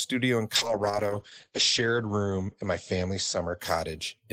studio in Colorado, a shared room in my family's summer cottage